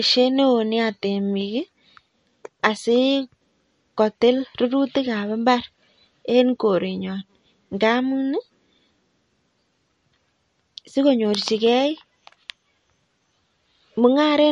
baishet neonia temik asikotil rururtik ab imbar en korenywan ngamun sikonyorchigei mungaret